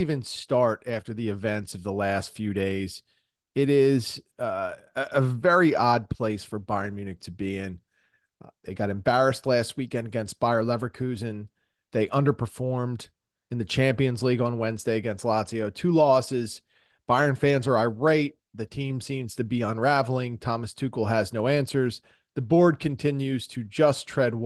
even start after the events of the last few days? It is uh, a very odd place for Bayern Munich to be in. Uh, they got embarrassed last weekend against Bayer Leverkusen. They underperformed in the Champions League on Wednesday against Lazio. Two losses. Bayern fans are irate. The team seems to be unraveling. Thomas Tuchel has no answers. The board continues to just tread